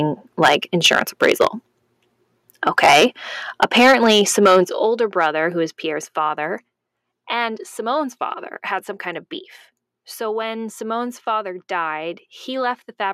like insurance appraisal. Okay. Apparently, Simone's older brother, who is Pierre's father, and Simone's father had some kind of beef. So when Simone's father died, he left the Fabergé